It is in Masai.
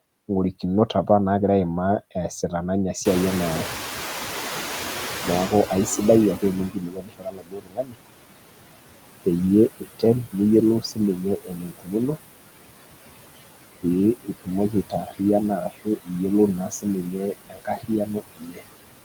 golikinot apa naimaa easita naa ina siaai emirare, naaku aisiadi ake iningilikuanishore eladuo tungani peyie item niyiolou sii ninye enaikununo peyie itumoki aitaaririyana ashu iyolou naa sii ninye enkariyano enyee.